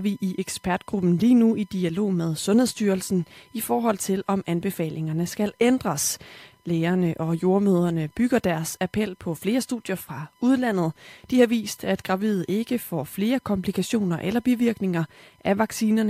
vi i ekspertgruppen lige nu i dialog med Sundhedsstyrelsen i forhold til, om anbefalingerne skal ændres. Lægerne og jordmøderne bygger deres appel på flere studier fra udlandet. De har vist, at gravide ikke får flere komplikationer eller bivirkninger af vaccinerne,